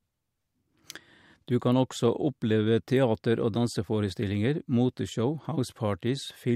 Du kan også oppleve teater- og danseforestillinger, moteshow, house-parties,